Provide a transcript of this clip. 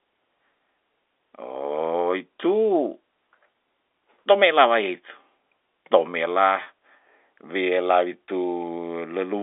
oh itu tome lawae itu tomela wiela witu